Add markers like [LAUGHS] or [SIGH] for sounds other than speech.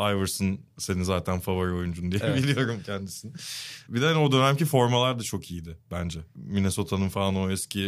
Iverson senin zaten favori oyuncun diye evet. [LAUGHS] biliyorum kendisini. Bir de hani o dönemki formalar da çok iyiydi bence. Minnesota'nın falan o eski